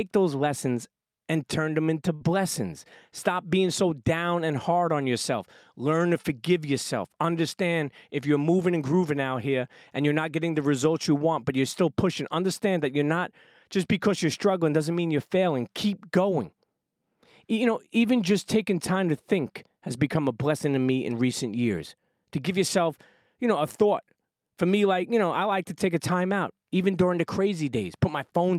those lessons and turn them into blessings. Stop being so down and hard on yourself. Learn to forgive yourself. Understand if you're moving and grooving out here and you're not getting the results you want, but you're still pushing, understand that you're not, just because you're struggling doesn't mean you're failing. Keep going. You know, even just taking time to think has become a blessing to me in recent years. To give yourself, you know, a thought. For me, like, you know, I like to take a time out even during the crazy days, put my phone